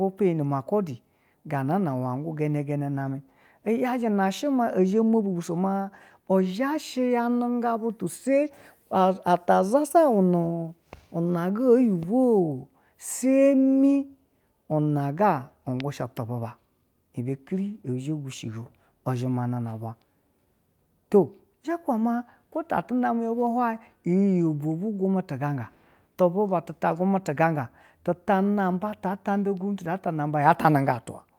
peye nu makodi, ngornana ingu nganangana name iyaji na shime a zha mbo ma mbi sogono ma i zha shi ya nugan butu sain ata zha nu ina nga oyibo seme nu niga ungwu shi tu buba, ibe abe zhan bwo gushigo i zheme nana ilbava, to ta name kwo ta tu na me ya bwo hwa iyi obovwu gume ti ganga ti buba ta gume tu nganga, ta na ba ta nda ugundu tibiye